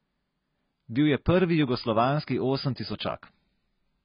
Bil je prvi jugoslovanski osemtisočak.